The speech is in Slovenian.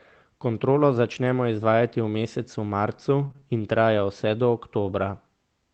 Kontrolo začnemo izvajati v mesecu marcu in traja vse do oktobra.